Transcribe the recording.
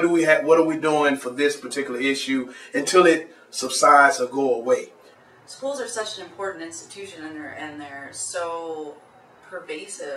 do we have? What are we doing for this particular issue until it subsides or go away? Schools are such an important institution, and they're, and they're so pervasive